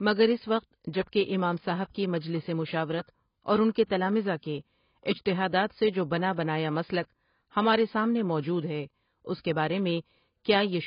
مگراس وقت جب کہ امام صاحب کی مجلس مشاورت اور ان کے تلامذہ کے اجتہادات سے جوبنابنایا مسلک ہمارے سامنے موجود ہے اس کے بارے میں کیا یہ